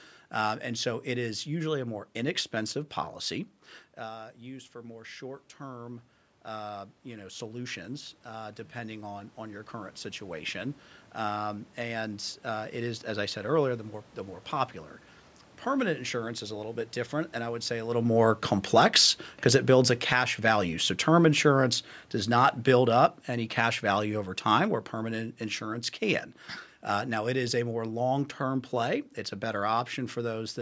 um, and so it is usually a more inexpensive policy uh, used for more short term uh, you know solutions uh, depending on on your current situation um, and uh, it is as I said earlier the more the more popular Permanent insurance is a little bit different and I would say a little more complex because it builds a cash value. So term insurance does not build up any cash value over time where permanent insurance can. Uh, now it is a more long-term play. It's a better option for those